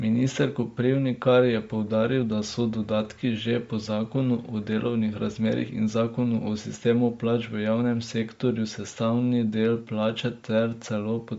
Minister Koprivnikar je poudaril, da so dodatki že po zakonu o delovnih razmerjih in zakonu o sistemu plač v javnem sektorju sestavni del plače ter celo